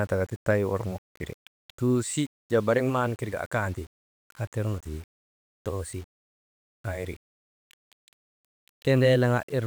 taka ti tay wurŋo iri. Tuusi jaa barik man kirka akandi aa tirnu ti toosi, aa iri, tendeeleŋa